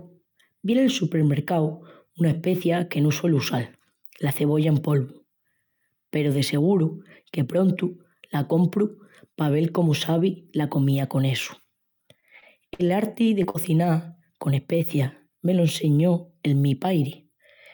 vi nel supermercau una especia que no suelu usal, la cebolla en polvu, peru de seguru que prontu la compru pa vel cómu sabi la comía con essu. El arti de coziná con especias me lo enseñó el mi pairi,